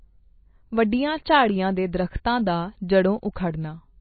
ਵੱਡੀਆਂ ਝਾੜੀਆਂ ਦੇ ਦਰੱਖਤਾਂ ਦਾ ਜੜੋਂ ਉਖੜਨਾ।